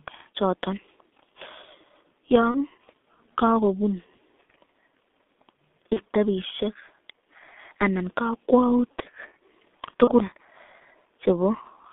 choton yoon kagobuun istebishek anan kakwoutik tugul chebo